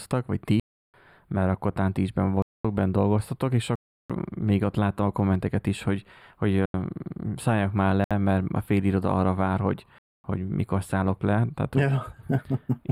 vagy ti, mert akkor talán ti voltatok, ben dolgoztatok, és akkor még ott láttam a kommenteket is, hogy, hogy szálljak már le, mert a fél iroda arra vár, hogy, hogy mikor szállok le, tehát ja.